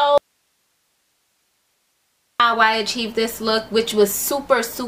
so how I achieved this look which was super super